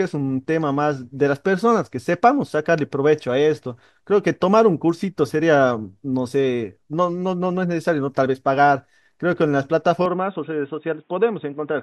que es un tema más de las personas, que sepamos sacarle provecho a esto. Creo que tomar un cursito sería, no sé, no, no, no, no es necesario, ¿no? Tal vez pagar. Creo que en las plataformas o redes sociales podemos encontrar